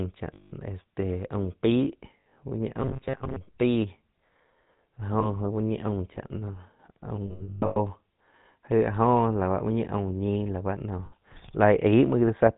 cha este aum peig, úh ñi aum cha aum taig. lá jo óh úh ñi aum cha naum aum loóh, aig áh jó lau úh ñi aum ñíi la ba nou laig aig muo gí tza